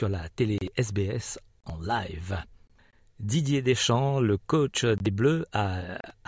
la télé SBS en live. Didier Deschamps, le coach des Bleus, a